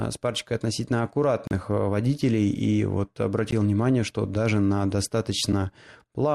а, с парочкой относительно аккуратных э, водителей, и вот обратил внимание, что даже на достаточно